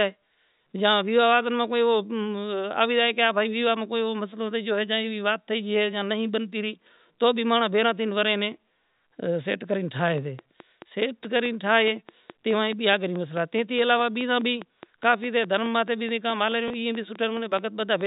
جائے، جاں ویواہ وادھن مو کوئے امُآوی جائے کہ آ بھائی ویواہ موں کوئےایو مسئلو تھئی جیو ھے جاں ایوی وات تھئی جی ھے جہاں نہیں بنتی رہی تو بھی ماڑاں بھیرا تھئین ورے نے سیٹ کرین ٹھائے سے۔ سیٹ کرین ٹھائے ھے توں ای بھی آگڑ مسئلہ، تے تھی علاوہ بیجا بھی کافی دے دھرم ماتے بھی کام آلیریوں، ای بھی سوٹھامونے بھگت بھدا